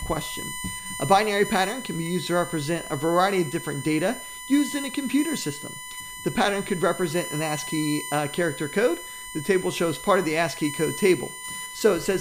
question. A binary pattern can be used to represent a variety of different data used in a computer system. The pattern could represent an ASCII uh, character code, the table shows part of the ASCII code table. So it says